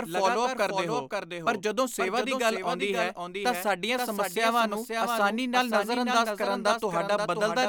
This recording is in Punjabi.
ਲਗਾਤਾਰ ਫਾਲਵੋਅੱਪ ਕਰਦੇ ਹੋ ਪਰ ਜਦੋਂ ਸੇਵਾ ਦੀ ਗੱਲ ਆਉਂਦੀ ਹੈ, ਤਾਂ ਸਾਡੀਆਂ ਸਮੱਸਿਆਵਾਂ ਨੂੰ ਆਸਾਨੀ ਨਾਲ ਨਜ਼ਰਅੰਦਾਜ਼ ਕਰਨ ਦਾ ਤੁਹਾਡਾ